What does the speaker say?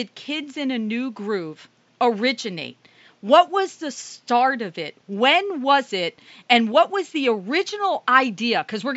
did Kids in a New Groove originate? What was the start of it? When was it? And what was the original idea? Because we're